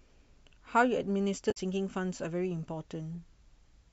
how you administer sinking funds are very important